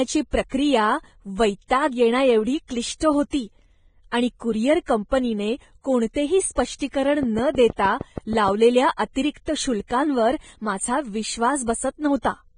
प्रक्रिया वैताग येण्याएवढी क्लिष्ट होती आणि कुरिअर कंपनीने कोणतेही स्पष्टीकरण न देता लावलेल्या अतिरिक्त शुल्कांवर माझा विश्वास बसत नव्हता.